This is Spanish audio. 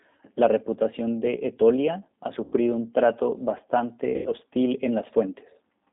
La reputación de Etolia ha sufrido un trato bastante hostil en las fuentes.